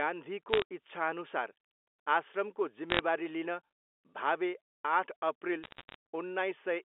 गान्धीको इच्छाअनुसार आश्रमको जिम्मेवारी लिन भावे आठ अप्रिल उन्नाइस सय